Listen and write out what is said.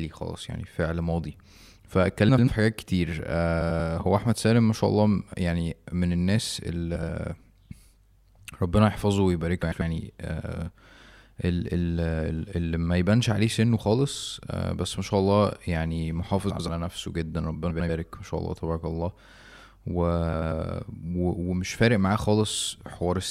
خلاص يعني فعل ماضي فاتكلمنا في حاجات كتير آه هو احمد سالم ما شاء الله يعني من الناس اللي ربنا يحفظه ويبارك له يعني آه اللي ما يبانش عليه سنه خالص آه بس ما شاء الله يعني محافظ على نفسه جدا ربنا يبارك ما شاء الله تبارك الله و... و... ومش فارق معاه خالص حوار